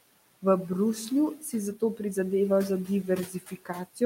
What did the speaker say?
V Bruslju si zato prizadevajo za diverzifikacijo